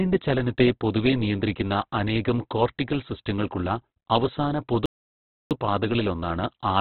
ചലനത്തെ പൊതുവെ നിയന്ത്രിക്കുന്ന അനേകം കോർട്ടിക്കൽ സിസ്റ്റങ്ങൾക്കുള്ള അവസാന പൊതു പാതകളിലൊന്നാണ്